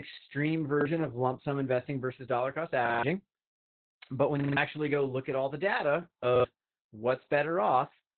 extreme version of lump sum investing versus dollar cost averaging. But when you actually go look at all the data of what's better off,